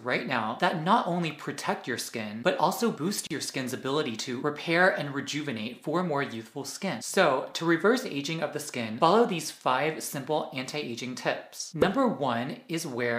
right now that not only protect your skin, but also boost your skin's ability to repair and rejuvenate for more youthful skin. So, to reverse aging of the skin, follow these five simple anti-aging tips. Number one is wear